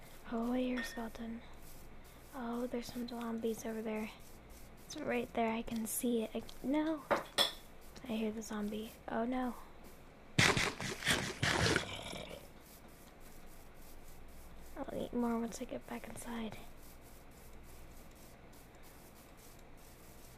Oh, you're Sultan. Oh, there's some zombies over there. It's right there. I can see it. I, no, I hear the zombie. Oh no. I'll eat more once I get back inside.